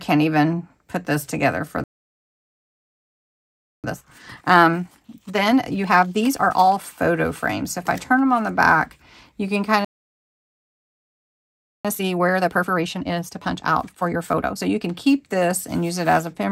can't even put those together for this. Um, then you have, these are all photo frames. So if I turn them on the back, you can kind of see where the perforation is to punch out for your photo. So you can keep this and use it as